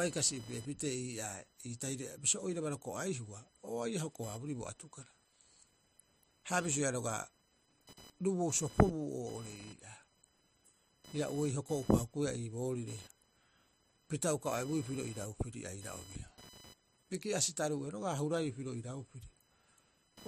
bai kasipi'e pitee ii'aa ii tahiri. Bisio oiraba roko'ai hua o ia hoko- haabori bo atukara. Ha a bisioea roga'a, ruboou sopobuu oo'ore ii'aa ia uei hoko'upa hukuia ii boorire pita uka o ebuiu piro iraupiri aira'obi. Biki'asi taruu'e roga'a a huraiiu piro iraupiri.